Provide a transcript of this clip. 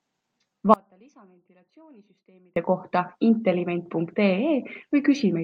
Vaata lisa ventilatsioonisüsteemide kohta intelivent.ee või küsi